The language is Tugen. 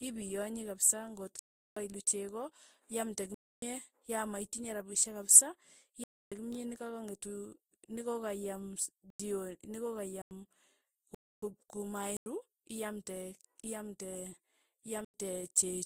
Ipiyonyi kapisa ngot kailu cheko, iamte kimyet, ya maitinye rapishek kapsa, kimyee nekakang'etu nekokaiam chioni nekokaiam komairu iamte iamte iamte chechu,